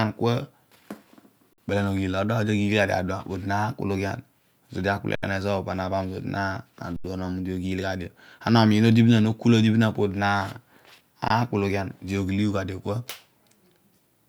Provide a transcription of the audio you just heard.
ezo odi akpulughian ezo bho pana na bham zodi nadua odi oghiil gha dio, ana omiin odi benaan, ana ukul odi be podi na kpulughia, odi oghiilughu gha kua